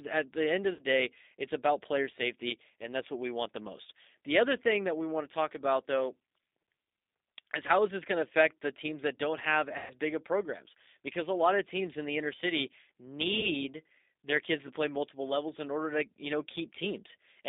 at the end of day it's about player safety and that's what we want the most the other thing that we want to talk about though is how is this going to affect the teams that don't have as big of programs because a lot of teams in the inner city need their kids to play multiple levels in order to you know keep teams